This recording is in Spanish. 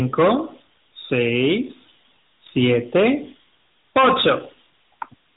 cinco, seis , siete , ocho.